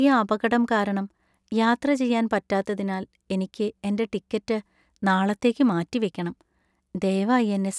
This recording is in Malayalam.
അപകടം കാരണം യാത്ര ചെയ്യാൻ പറ്റാത്തതിനാൽ എനിക്ക് എന്‍റെ ടിക്കറ്റ് നാളത്തേക്ക് മാറ്റിവയ്ക്കണം. ദയവായി എന്നെ